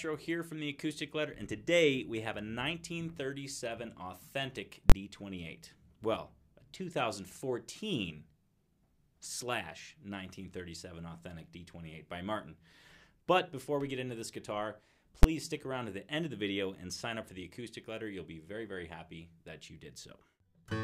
here from the Acoustic Letter, and today we have a 1937 authentic D28. Well, a 2014 slash 1937 authentic D28 by Martin. But before we get into this guitar, please stick around to the end of the video and sign up for the Acoustic Letter. You'll be very, very happy that you did so.